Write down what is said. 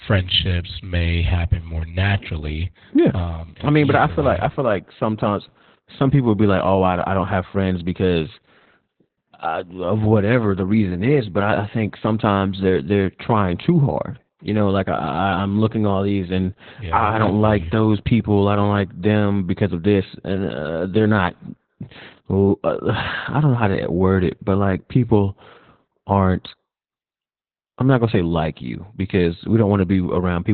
friendships may happen more naturally. Yeah, um, I mean, easily. but I feel like I feel like sometimes some people will be like, oh, I, I don't have friends because. Uh, of whatever the reason is, but I, I think sometimes they're they're trying too hard you know, like I, I, am looking all these, and yeah, I, don't like those people. I don't like them because of this, and uh, they're not. Uh, I don't know how to word it, but like people aren't. I'm not gonna say like you because we don't want to be around